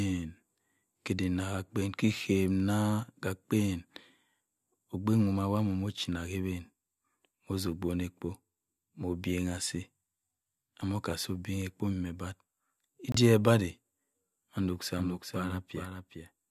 kam ke-edik-nsa ka akpen. okpen wo mawanne mochina sa alewen modo gbon ekpo. mo biagha asi. amakubasi biagha ye ekpo boh. Edie. barah mawo mmo kparah pia